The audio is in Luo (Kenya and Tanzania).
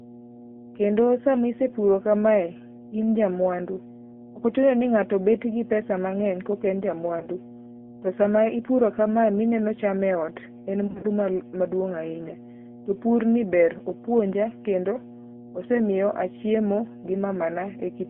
Kendo samisepuro kamae in ja mwandu. Ok ochuno ng'ato bet gi pesa mang'eny koka en ja mwandu. To sama ipuro kamae minenio cham e ot en mwandu maduon'g ahinya. To pur ni ber. Opuonja kendo osemiyo achiemo gi mamana ekit